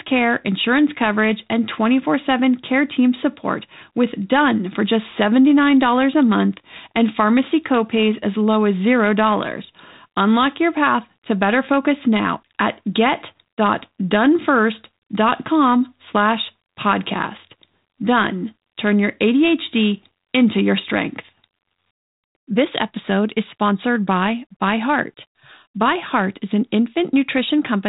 care, insurance coverage, and 24 7 care team support with Done for just $79 a month and pharmacy copays as low as $0. Unlock your path to better focus now at Get www.donefirst.com slash podcast. Done. Turn your ADHD into your strength. This episode is sponsored by ByHeart. By Heart is an infant nutrition company